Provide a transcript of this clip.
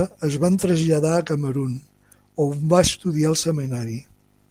es van traslladar a Camerun, on va estudiar al seminari.